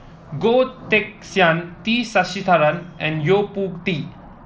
Goh Teck Sian T Sasitharan and Yo Po Tee